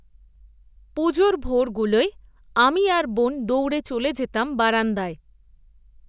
পুজোর ভোরগুলোয়, আমি, আর বোন দৌড়ে চলে যেতাম বারান্দায়